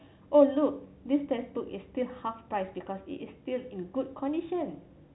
oh look this textbook is still half price because it is still in good condition